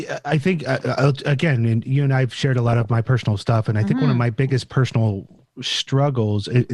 I think uh, uh, uh, again, and you and I've shared a lot of my personal stuff, and I think mm-hmm. one of mm-hmm. my biggest personal struggles, it,